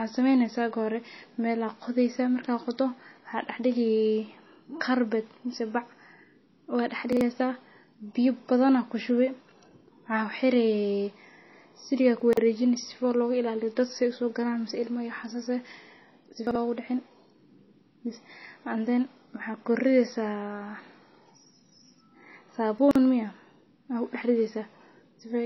sameyneysaa marka hore, meela qodeysa marka qodo waxaa dhex dhigi qarbad mise bac waa dhex dhigeysa biyo badana kushubi, waxaa uxire siliga ku wareejini sifo logu ilaaliyo dad si ee usogalan mise ilmo iyo waxa sas eh sifo egu dhicin bes, and then waxaa kurideysa saabun miyaa aa kudhex rideysa sife